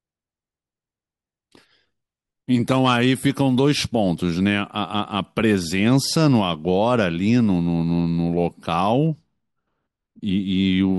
Então aí ficam dois pontos, né? A, a- a presença no agora, ali no, no, no- no local, e, e